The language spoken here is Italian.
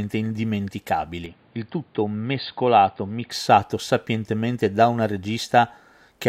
indimenticabili. Il tutto mescolato, mixato sapientemente da una regista che